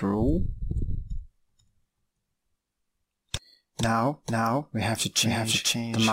rule. Now we have to change